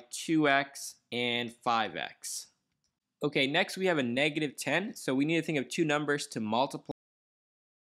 2x and 5x. Okay, next we have a negative 10. So we need to think of two numbers to multiply negative